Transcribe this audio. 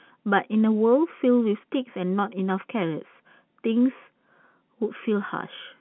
but in A world filled with sticks and not enough carrots things would feel harsh